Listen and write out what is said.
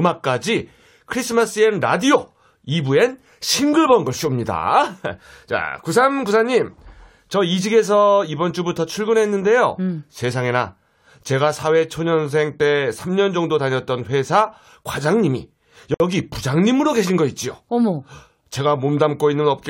음악까지 크리스마스엔 라디오, 2부엔 싱글벙글 쇼입니다. 자, 9394님. 저이직에서 이번 주부터 출근했는데요. 음. 세상에나 제가 사회 초년생 때 3년 정도 다녔던 회사 과장님이 여기 부장님으로 계신 거 있지요. 어머. 제가 몸담고 있는 업계가